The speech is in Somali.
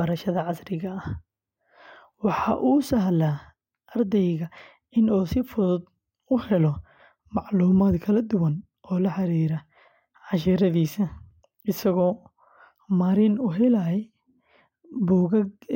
waxbarashada casriga ah. Waxa uu u sahlaa ardayga in uu si fudud u helo macluumaad kala duwan oo la xiriira casharradiisa, isagoo marin u helaya buugaag